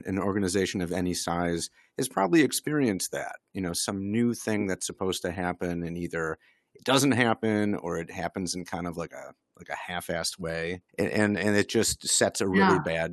an organization of any size has probably experienced that. You know, some new thing that's supposed to happen, and either it doesn't happen or it happens in kind of like a like a half-assed way, and and, and it just sets a really yeah. bad